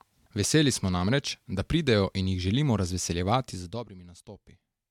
Veseli smo namreč, da pridejo in jih želimo razveseljevati z dobrimi nastopi.